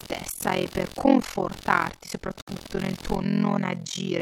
stessa e per confortarti soprattutto nel tuo non agire